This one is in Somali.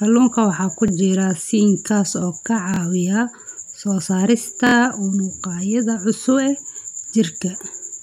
Kalluunka waxaa ku jira zinc, kaas oo ka caawiya soo saarista unugyada cusub ee jirka.